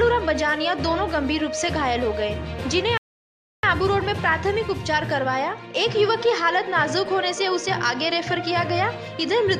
राम बजानिया दोनों गंभीर रूप से घायल हो गए जिन्हें आबू रोड में प्राथमिक उपचार करवाया एक युवक की हालत नाजुक होने से उसे आगे रेफर किया गया इधर